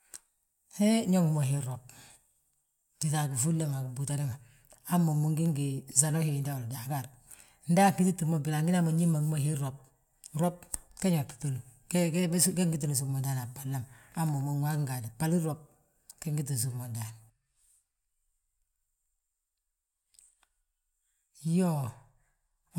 Hee ñe ngi gí mo hii grob, tita a gifúlida ma, a gimbúutada ma, han momu ngi nsano hiinda ma dagaar. Nda anhítirtini mo gwil angi yaa mo Nñima he ngi gí mo hii grob. Grob ge ñee tti file, ge ngini súm mo ndaani a bhalda ma. Han momu wi maa wi ngaadu bhali rob ge ngiti nsúm mo ndaani. Iyoo,